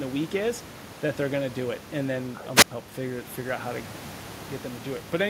the week is that they're going to do it, and then I'm help figure figure out how to get them to do it. But